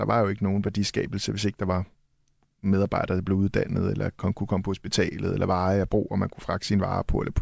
Der var jo ikke nogen værdiskabelse, hvis ikke der var medarbejdere, der blev uddannet, eller kunne komme på hospitalet, eller veje af brug, og man kunne fragte sine varer på, eller